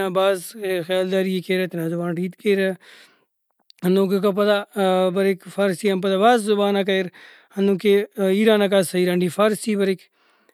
نا بھاز خیالداری ئے کیرہ تینا زبان ٹی ہیت کیرہ ہندن کہ اوکا پدا بریک فارسی آن پدا بھاز زباناک اریر ہندن کہ ایرانا کاسہ ایران ٹی فارسی بریک